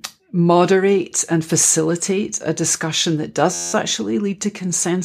moderate and facilitate a discussion that does actually lead to consensus.